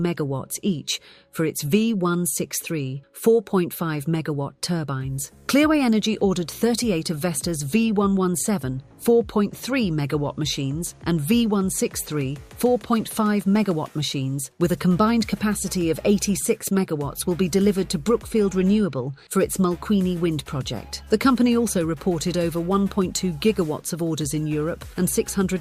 megawatts each for its V163 4 4.5 megawatt turbines. Clearway Energy ordered 38 of Vestas' V117 4.3 megawatt machines and V163 4.5 megawatt machines with a combined capacity of 86 megawatts will be delivered to Brookfield Renewable for its Mulqueeney wind project. The company also reported over 1.2 gigawatts of orders in Europe and